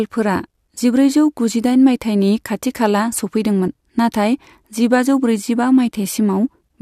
जिब्रैजौ गुजिदाइन मायथाइनि खाथिखाला सौफैदोंमोन, नाथाय जिबाजौ ब्रैजिबा मायथाइसिमाव